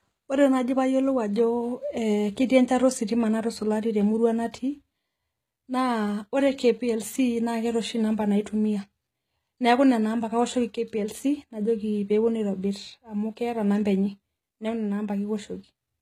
Ore naji payiolou ajo ketii enchata ositima natusulari temurua natii, naa ore KPLC na keeta oshi inambai naitumia. Neeku nena amba ake aoshoki KPLC, najoki peponu aitobir amu keeta namba enye. Neeku nena amba ake iwoshoki.